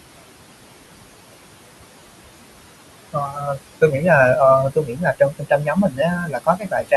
ờ, tôi nghĩ là ờ, tôi nghĩ là trong trong trong nhóm mình á là có cái loại